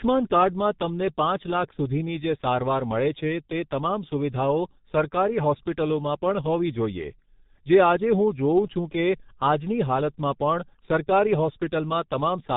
આયુષ્માન કાર્ડમાં તમને પાંચ લાખ સુધીની જે સારવાર મળે છે તે તમામ સુવિધાઓ સરકારી હોસ્પિટલોમાં પણ હોવી જોઈએ જે આજે હું જોઉં છે કે આજની હાલતમાં પણ સરકારી હોસ્પિટલમાં તમામ